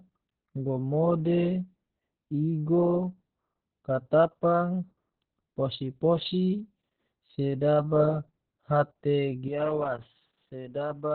gomode, igo, katapang, posi-posi, sedaba hate giawas, sedaba